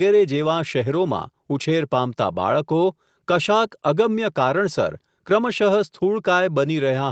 વગેરે જેવાં શહેરોમાં, ઉછેર પામતાં બાળકો કશાક અગમ્ય કારણસર, ક્રમશઃ સ્થૂળકાય બની રહ્યાં